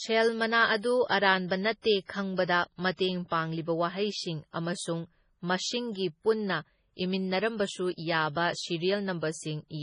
ꯁꯦꯜ ꯃꯅꯥ ꯑꯗꯨ ꯑꯔꯥꯟꯕ ꯅꯠꯇꯦ ꯈꯪꯕꯗ ꯃꯇꯦꯡ ꯄꯥꯡꯂꯤꯕ ꯋꯥꯍꯩꯁꯤꯡ ꯑꯃꯁꯨꯡ ꯃꯁꯤꯡꯒꯤ ꯄꯨꯟꯅ ꯏꯃꯤꯟꯅꯔꯝꯕꯁꯨ ꯌꯥꯕ ꯁꯤꯔꯤꯌꯜ ꯅꯝꯕꯔꯁꯤꯡ